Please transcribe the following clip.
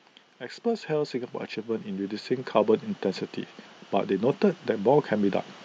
experts hailed Singapore's achievement in reducing carbon intensity but they noted that more can be done